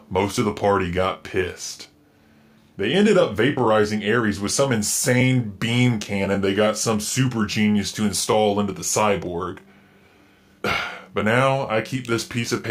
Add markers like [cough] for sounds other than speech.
most of the party got pissed. They ended up vaporizing Ares with some insane beam cannon they got some super genius to install into the cyborg. [sighs] But now I keep this piece of